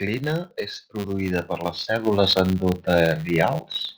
és produïda per les cèl·lules endotelials